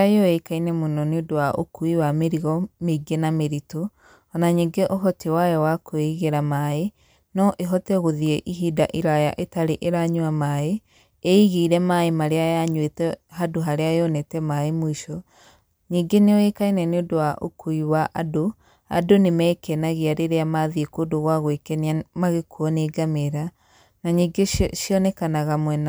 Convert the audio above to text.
yũĩkaine mũno nĩũndũ wa ũkui wa mĩrigo mĩingĩ na mĩritũ, ona ningĩ ũhoti wayo wa kwĩigĩra maĩ, no ĩhote gũthiĩ ihinda iraya ĩtarĩ ĩranyua maĩ, ĩigĩire maĩ maria yanyuĩte handũ harĩa yonete maĩ mũico, ningĩ nĩyũĩkaine nĩũndũ wa ũkui wa andũ, andũ nĩmekanagia rĩrĩa mathiĩ kũndũ gwa gwĩkenia magĩkuo nĩ ngamĩra, na ningĩ cionekanaga mwena